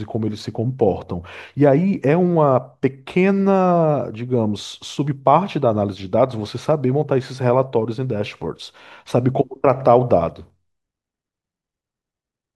e como eles se comportam. E aí é uma pequena, digamos, subparte da análise de dados você saber montar esses relatórios em dashboards, saber como tratar o dado.